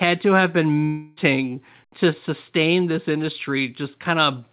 had to have been minting to sustain this industry just kind of